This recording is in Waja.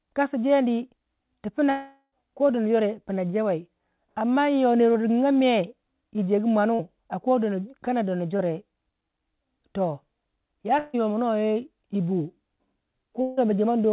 kasi jeni tyui pina kodono jore amma yo rewu yo me yi jyegu mwanu kana dono jore toh yaki yomino yau ibuu koda ma jemwando